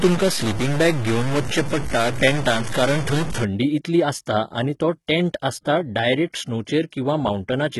तुमकां sleeping bag घेवन वचचें पडटा टेन्टात कारण थंय थंडी इतली आसता आनी तो टेन्टआसता डायरेक्ट स्नोचेर किंवां मावन्टनाचेर,